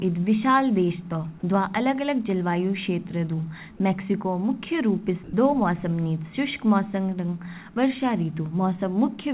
ईद विशाल देश तौ। दवा अलग-अलग जलवायु क्षेत्र दु, मेक्सिको मुख्य रूपस दो मौसम निच शुष्क मौसम रंग वर्षा ऋतु। मौसम ऊ मुख्य